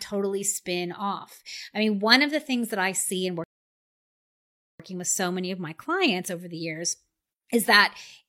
totally spin off. I mean, one of the things that I see in working with so many of my clients over the years is that,